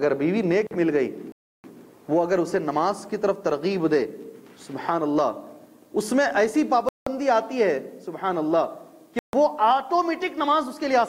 اگر بیوی نیک مل گئی وہ اگر اسے نماز کی طرف ترغیب دے سبحان اللہ اس میں ایسی پابندی آتی ہے سبحان اللہ کہ وہ آٹومیٹک نماز اس کے لیے